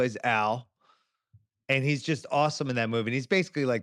plays Al, and he's just awesome in that movie. And he's basically like